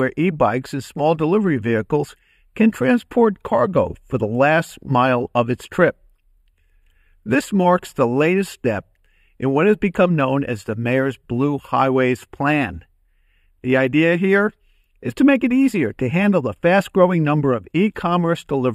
where e bikes and small delivery vehicles can transport cargo for the last mile of its trip. This marks the latest step in what has become known as the Mayor's Blue Highways Plan. The idea here is to make it easier to handle the fast growing number of e commerce deliveries